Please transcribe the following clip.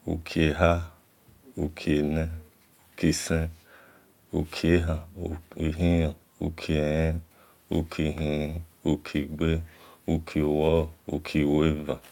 uki eha uki ene uki sen uki ehan uki ihion uki elene uki ihini uki igbe uki owolo uki weva